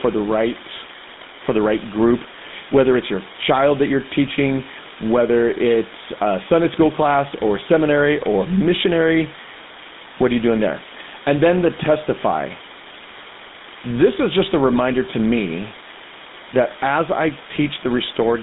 for the right for the right group, whether it's your child that you're teaching, whether it's a Sunday school class or seminary or missionary, what are you doing there? And then the testify. This is just a reminder to me that as I teach the restored